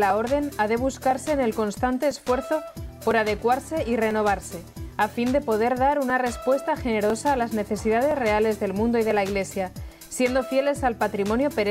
la Orden ha de buscarse en el constante esfuerzo por adecuarse y renovarse a fin de poder dar una respuesta generosa a las necesidades reales del mundo y de la Iglesia, siendo fieles al patrimonio